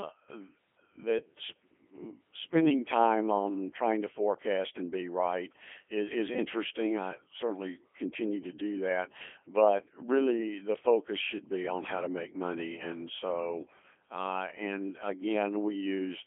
that sp- spending time on trying to forecast and be right is, is, interesting. I certainly continue to do that, but really the focus should be on how to make money. And so, uh, and again, we use